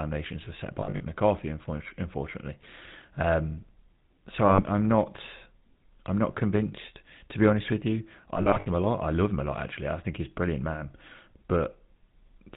foundations were set by Mick McCarthy, unfortunately. Um, so I'm I'm not. I'm not convinced, to be honest with you. I like him a lot. I love him a lot, actually. I think he's a brilliant man. But